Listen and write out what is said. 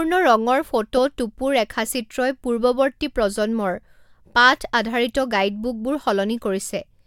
ৰঙৰ ফটো টোপো ৰেখাচিত্ৰই পূৰ্বৱৰ্তী প্ৰজন্মৰ পাঠ আধাৰিত গাইডবুকবোৰ সলনি কৰিছে,